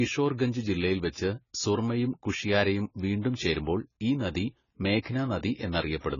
കിഷോർഗഞ്ച് ജില്ലയിൽവെച്ച് സുർമയും കുഷിയാരയും വീണ്ടും ചേരുമ്പോൾ ഈ നദി മേഘ്ന നദി എന്ന് അറിയപ്പെടുന്നു.